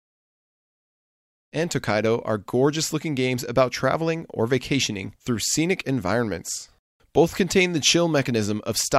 common. Both Parks and Tokaido are gorgeous looking games about traveling or vacationing through scenic environments. Both contain the chill mechanism of